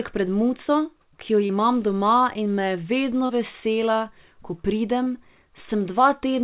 pred muco, ki jo imam doma in me je vedno vesela, ko pridem, sem dva tedna